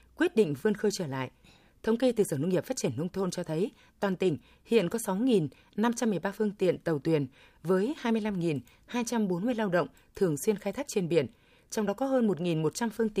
quyết định vươn khơi trở lại. Thống kê từ Sở Nông nghiệp Phát triển Nông thôn cho thấy, toàn tỉnh hiện có 6.513 phương tiện tàu thuyền với 25.240 lao động thường xuyên khai thác trên biển, trong đó có hơn 1.100 phương tiện